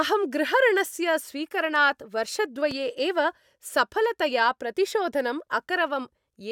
अहं गृहऋणस्य स्वीकरणात् वर्षद्वये एव सफलतया प्रतिशोधनं अकरवम्,